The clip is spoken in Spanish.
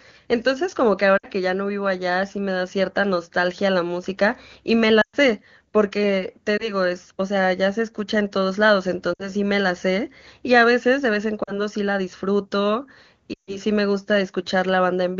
Entonces, como que ahora que ya no vivo allá, sí me da cierta nostalgia la música y me la sé, porque te digo, es, o sea, ya se escucha en todos lados, entonces sí me la sé y a veces, de vez en cuando sí la disfruto sí me gusta escuchar la banda en